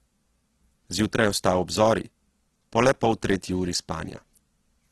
Zjutraj je vstal ob zori, po le poltretji uri spanja.